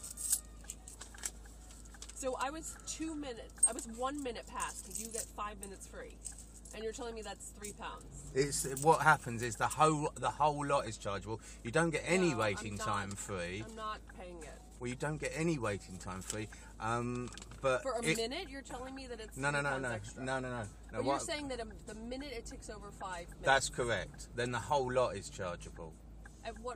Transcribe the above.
So I was two minutes, I was one minute past because you get five minutes free and you're telling me that's three pounds. It's what happens is the whole the whole lot is chargeable. You don't get any no, waiting not, time free. I'm not paying it. Well, you don't get any waiting time free. Um, but for a it, minute, you're telling me that it's no, no, no, no, no, no, no. no what, you're saying that the minute it ticks over five. Minutes, that's correct. Then the whole lot is chargeable. At what